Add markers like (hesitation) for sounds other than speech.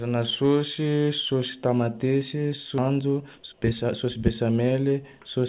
Karazagne sôsy: sôsy tamatesy, sôsy voanjo, sôsy (hesitation) besamely, sôsy